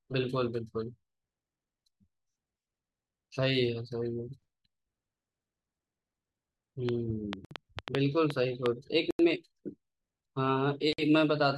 बिल्कुल बिल्कुल सही है सही है हम्म बिल्कुल सही सोच एक में हाँ एक मैं बताता